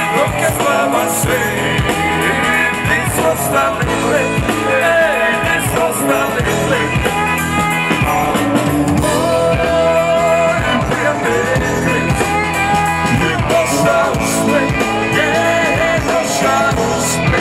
about me.